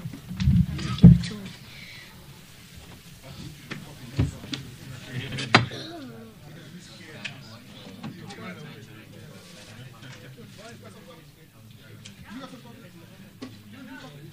I'm the give it to him.